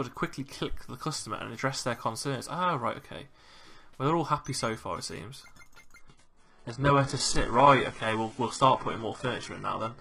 to quickly click the customer and address their concerns. Ah, right, okay. Well, they're all happy so far, it seems. There's nowhere to sit. Right, okay, we'll, we'll start putting more furniture in now then.